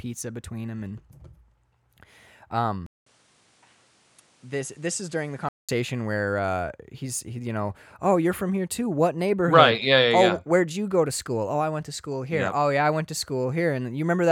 pizza between him, and um, this this is during the conversation where uh, he's he, you know oh you're from here too what neighborhood right yeah, yeah oh yeah. where'd you go to school oh I went to school here oh yeah I went to school here and you remember